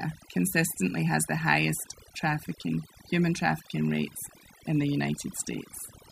consistently has the highest trafficking, human trafficking rates in the United States.